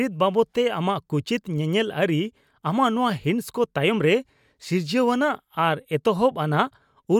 ᱵᱟᱵᱚᱫᱛᱮ ᱟᱢᱟᱜ ᱠᱩᱪᱤᱛ ᱧᱮᱧᱮᱞ ᱟᱹᱨᱤ ᱟᱢᱟᱜ ᱱᱚᱶᱟ ᱦᱤᱸᱥ ᱠᱚ ᱛᱟᱭᱚᱢ ᱨᱮ ᱥᱤᱨᱡᱟᱣᱟᱱᱟᱜ ᱟᱨ ᱮᱛᱚᱦᱚᱵ ᱟᱱᱟᱜ